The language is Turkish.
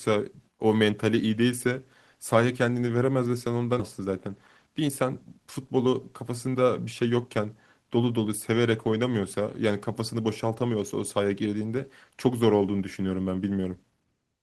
o mentali iyi değilse sahaya kendini veremez ve sen ondan alamazsın zaten. Bir insan futbolu kafasında bir şey yokken dolu dolu severek oynamıyorsa yani kafasını boşaltamıyorsa o sahaya girdiğinde çok zor olduğunu düşünüyorum ben bilmiyorum.